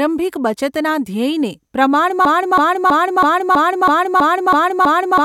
પ્રારંભિક બચતના ધ્યેયને પ્રમાણમાં તેવા